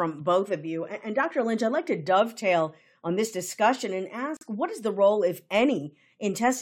from both of you. And Dr. Lynch, I'd like to dovetail on this discussion and ask what is the role, if any, in testing